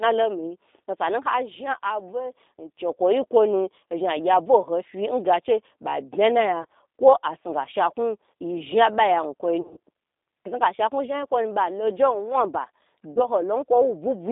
da lomi osanu ha zha adw n chekwo yi n kwonu agye abwa ba yan zhi n ga che ba bya na yo asnu ka sha ku nkwo nu asuknashaku yayi kwo nu ba lo ngwa ba do ho lo kwo wa nbu